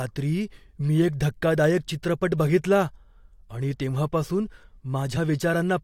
रात्री मी एक धक्कादायक चित्रपट बघितला, आणि तेव्हापासून माझ्या विचारांना